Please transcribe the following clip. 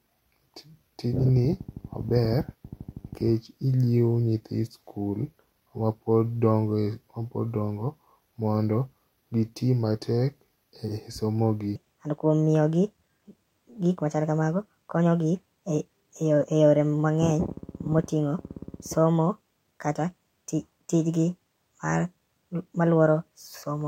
Tijni ober kech iliewo nyithi skul mapod dongo e, mapod dongo mondo giti matek e somogi. And kuom nyiewogi gik machal kamago konyogi e yore mang'eny moting'o somo kata tijgi mar maluoro somo.